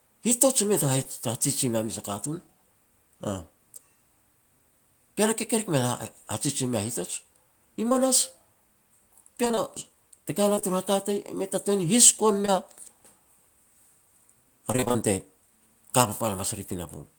hitoj mei ta hajiji mea mes a katun, aah. Pean a kekerek mei hajiji mea hitoj. I manas pean te ka wau tur hatatei e mei ta ten his gon mea revan te ka papal hamas ri pinapo,